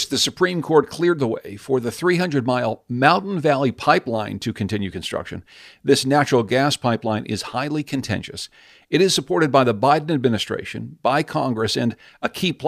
the Supreme Court cleared the way for the 300 mile Mountain Valley Pipeline to continue construction. This natural gas pipeline is highly contentious. It is supported by the Biden administration, by Congress, and a key